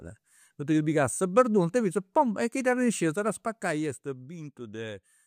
ddoi pigà sa bardunfa e fadiast ponf e chi arrenesciasta a dda spaccai iast bintu de